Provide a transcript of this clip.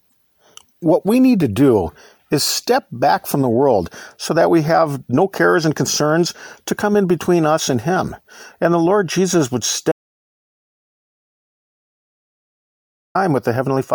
What we need to do is step back from the world so that we have no cares and concerns to come in between us and Him. And the Lord Jesus would step time with the Heavenly